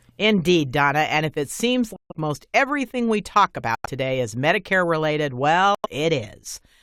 Indeed, Donna. And if it seems like most everything we talk about today is Medicare related, well, it is.